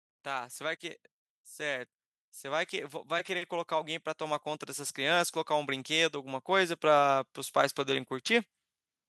Tá, você vai que. Certo. Você vai, que, vo- vai querer colocar alguém para tomar conta dessas crianças, colocar um brinquedo, alguma coisa para os pais poderem curtir?